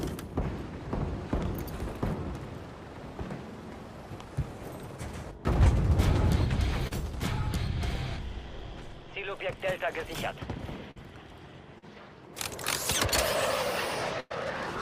Zielobjekt Delta gesichert.